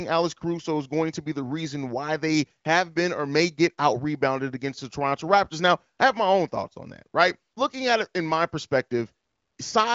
Alex Caruso is going to be the reason why they have been or may get out rebounded against the Toronto Raptors. Now, I have my own thoughts on that, right? Looking at it in my perspective,